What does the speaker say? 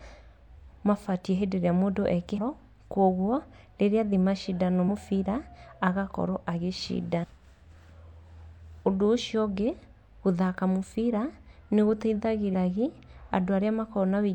mabatiĩ hĩndĩ ĩrĩa mũndũ e kĩharo. Koguo rĩrĩa athiĩ macindano mũbira agakorwo agĩcinda. Ũndũ ũcio ũngĩ gũthaka mũbira nĩ gũteithagĩrĩria andũ arĩa makoragwo na ũingĩ